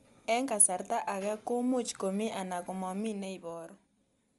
Eng' kasarta ag'e ko much ko mii anan komamii ne ibaru